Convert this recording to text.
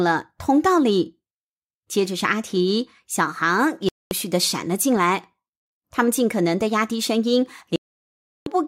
了通道里，接着是阿提，小航也续的闪了进来。他们尽可能的压低声音，连不